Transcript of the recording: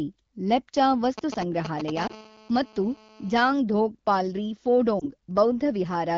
ಲೆಪ್ಚಾ ವಸ್ತುಸಂಗ್ರಹಾಲಯ ಮತ್ತು ಜ಼ಾಂಗ್ ಧೋಕ್ ಪಾಲ್ರಿ ಫೋಡೋಂಗ್ ಬೌದ್ಧವಿಹಾರ